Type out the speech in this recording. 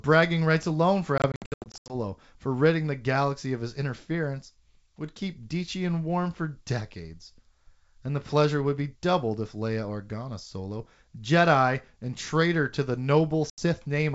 bragging rights alone for having killed Solo, for ridding the galaxy of his interference, would keep Dechian warm for decades. And the pleasure would be doubled if Leia Organa Solo, Jedi and traitor to the noble Sith name